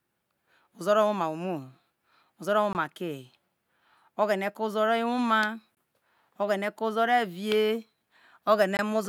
ozoro owoma ho umo ho ozoro woma ke he oghene ko ozoro ewoma oghene ma ozoro evie oghene ma